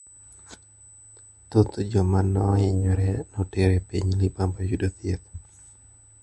Thoth jomanohinyore noter e piny libamba yudo thieth.